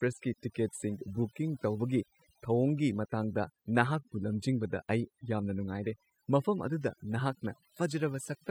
ꯑꯦꯛꯁꯄ꯭ꯔꯦꯁꯀꯤ ꯇꯤꯀꯦꯠꯁꯤꯡ ꯕꯨꯀꯤꯡ ꯇꯧꯕꯒꯤ ꯊꯧꯑꯣꯡꯒꯤ ꯃꯇꯥꯡꯗ ꯅꯍꯥꯛꯄꯨ ꯂꯝꯖꯤꯡꯕꯗ ꯑꯩ ꯌꯥꯝꯅ ꯅꯨꯡꯉꯥꯏꯔꯦ, ꯃꯐꯝ ꯑꯗꯨꯗ ꯅꯍꯥꯛꯅ ꯐꯖꯔꯕ ꯁꯛꯇꯝ